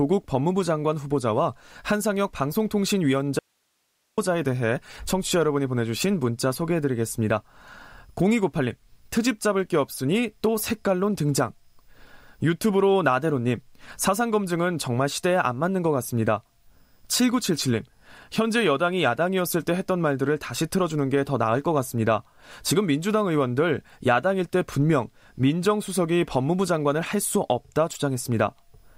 조국 법무부 장관 후보자와 한상혁 방송통신위원장 후보자에 대해 청취자 여러분이 보내주신 문자 소개해드리겠습니다. 0298님, 트집 잡을 게 없으니 또 색깔론 등장. 유튜브로 나대로님, 사상검증은 정말 시대에 안 맞는 것 같습니다. 7977님, 현재 여당이 야당이었을 때 했던 말들을 다시 틀어주는 게 더 나을 것 같습니다. 지금 민주당 의원들 야당일 때 분명 민정수석이 법무부 장관을 할 수 없다 주장했습니다.